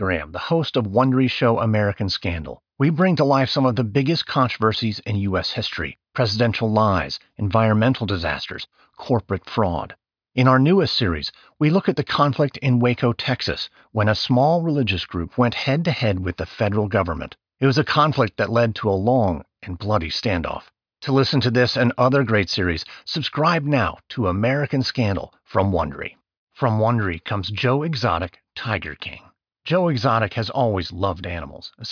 Graham, the host of Wondery Show American Scandal. We bring to life some of the biggest controversies in U.S. history presidential lies, environmental disasters, corporate fraud. In our newest series, we look at the conflict in Waco, Texas, when a small religious group went head to head with the federal government. It was a conflict that led to a long and bloody standoff. To listen to this and other great series, subscribe now to American Scandal from Wondery. From Wondery comes Joe Exotic, Tiger King. Joe Exotic has always loved animals,